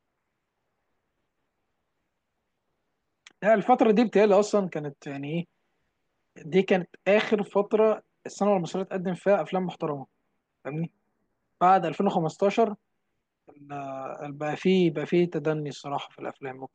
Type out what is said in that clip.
لا، الفتره دي بتهيألي اصلا كانت يعني ايه دي كانت اخر فتره السينما المصريه تقدم فيها افلام محترمه فاهمني بعد 2015 لا، بقى فيه بقى فيه تدني الصراحة في الأفلام